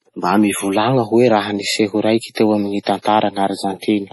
Mba mivolagna hoe raha-niseho raiky teo amy gny tantaran'Arzantiny?